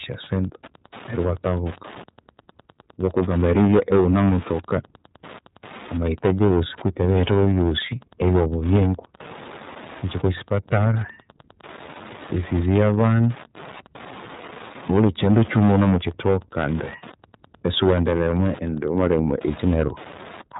esyasente neru iwatabuka. Obo kugamba eribya ighunamuthoka, amayitaji awosi, kutse ebiyithawa ebyosi ebyobuyingo. Esyasente syokwasipatara, efees yabana, bulikyindu kyighuma ighunimukyithoka kandi isiwendiremwa indi kundi wamalemwa ekyi